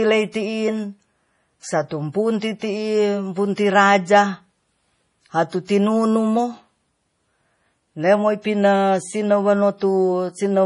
lei tiin satu punti tiin punti raja satu tinunumo neimopine sineiwonotu sineiwonu